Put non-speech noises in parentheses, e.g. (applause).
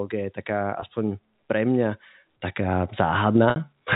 je taká, aspoň pre mňa, taká záhadná. (laughs)